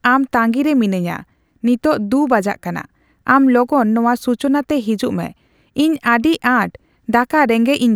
ᱟᱢ ᱛᱟᱸᱜᱤ ᱨᱮ ᱢᱤᱱᱟᱹᱧᱟ ᱾ᱱᱤᱛᱚᱜ ᱫᱩ ᱵᱟᱡᱟᱜ ᱠᱟᱱᱟ, ᱟᱢ ᱞᱚᱜᱚᱱ ᱱᱚᱣᱟ ᱥᱩᱪᱚᱱᱟᱛᱮ ᱦᱤᱡᱩᱜ ᱢᱮ ᱾ᱤᱧ ᱟᱹᱰᱤ ᱟᱸᱴ ᱫᱟᱠᱟ ᱨᱮᱸᱜᱮᱡ